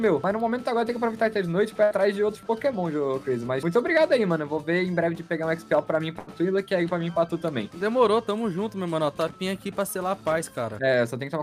meu. Mas no momento agora eu tenho que aproveitar até de noite pra ir atrás de outros Pokémon viu, Cris? Mas muito obrigado aí, mano. Eu vou ver em breve de pegar um XPL pra mim, pra tu e é aí pra mim, pra tu também. Demorou, tamo junto, meu mano. Ó, tapinha aqui pra selar a paz, cara. É, só tem que tomar